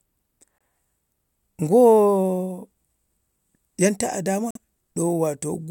Ggo, yan ta'ada mwa, do wàtò